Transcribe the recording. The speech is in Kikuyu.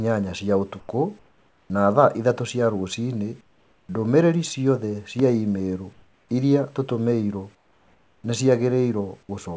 inyanya cia ũtukũ na thaa ithatũ cia rũcinĩ, ndũmĩrĩri ciothe cia i-mīrū iria tũtũmĩirũo nĩ ciagĩrĩirũo